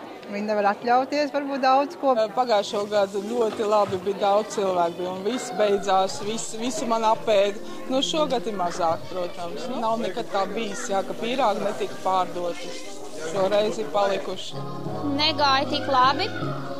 Viņi nevar atļauties varbūt daudz ko. Eh, pagājušo gadu ļoti labi bija daudz cilvēku, bija, un viss beidzās, viss, visu man apēda. Nu, šogad ir mazāk, protams. Nu, nav nekad tā bijis, jā, ka pīrāgi netika pārdoti. Šoreiz ir palikuši. Negāja tik labi